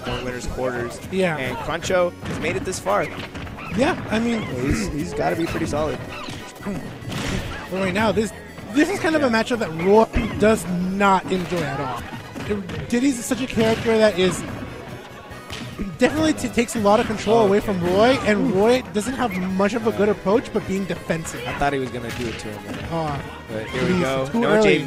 point, winners quarters. Yeah. And Cruncho has made it this far. Yeah. I mean, he's, he's got to be pretty solid. But right now, this this is kind of a matchup that Roy does not enjoy at all. Diddy's such a character that is definitely takes a lot of control away from Roy, and Roy doesn't have much of a good approach, but being defensive. I thought he was gonna do it to him. Right? but here we go. No early.